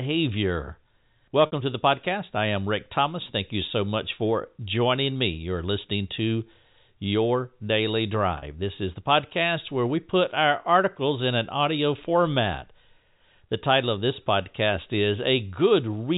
behavior. Welcome to the podcast. I am Rick Thomas. Thank you so much for joining me. You're listening to your Daily Drive. This is the podcast where we put our articles in an audio format. The title of this podcast is A Good